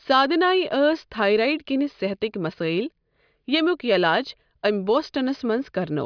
سادھنایہ ٲسۍ تھایرایِڈ کِنہِ صحتٕکۍ مَسٲیِل، ییمِیُک یلاج أمۍ بوسٹَنس منٛز کرنوو۔